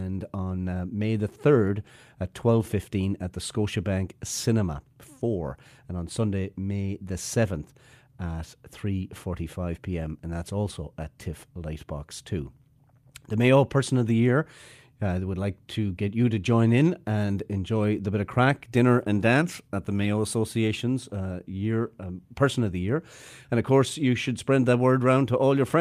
and on uh, May the 3rd at 12:15 at the Scotiabank Cinema 4 and on Sunday May the 7th at 3:45 p.m. and that's also at TIFF Lightbox 2. The Mayo Person of the Year I would like to get you to join in and enjoy the bit of crack, dinner, and dance at the Mayo Association's uh, Year um, Person of the Year. And of course, you should spread that word round to all your